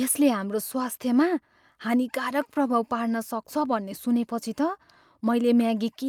यसले हाम्रो स्वास्थ्यमा हानिकारक प्रभाव पार्न सक्छ भन्ने सुनेपछि त मैले म्यागी